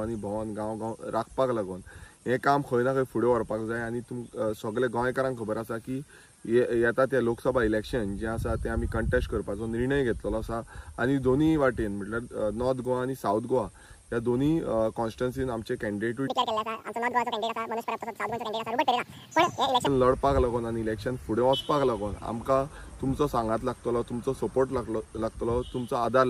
भोंवन गांव गांव राखपाक लागून हे काम खंय ना खंय फुडें व्हरपाक जाय आनी तुम सगळे गोंयकारांक खबर आसा की येता ते लोकसभा इलेक्शन जे आसा ते आमी कंटेस्ट करपाचो निर्णय घेतलेलो आसा आनी दोन्ही वाटेन म्हटल्यार नॉर्थ गोवा आनी साऊथ गोवा ह्या दोन्ही कॉन्स्टिट्युन्सीन आमचे कॅन्डिडेटूय डिक्लेअर केल्ले आसा आमचो नॉर्थ गोवाचो कॅन्डिडेट आसा मनोज परब तसो साऊथ गोंयचो कॅन्डिडेट आसा रुबर्ट पेरेरा पण हे इलेक्शन लडपाक लागून आनी इलेक्शन फुडें वचपाक लागून आमकां तुमचो सांगात लागतलो तुमचो सपोर्ट लागलो लागतलो तुमचो आदार